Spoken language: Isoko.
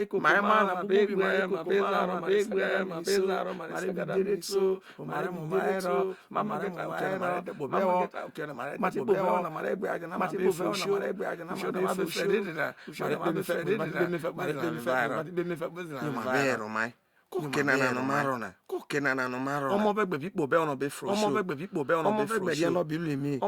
mai ema ha na kpo kpo bi ma re kọkọ oma ho we ma be za rọ ma re se aga da mi ni so ma re bi ahere eto oma oma re mu omai ewero ma je ta oki ye na ma re dhe kpo oko ewo mia te kpọ obe wọ na ma re ti bru oware jo no ma be he fve usio usi o no ma be fre dede na mare kpe emefe kpozi mati kpe emefe kpozi eva re mv oma, ewero yo oma be were omai ko oke na na nọ maro na omo be gbe be kpo obo ewo no o be fre usio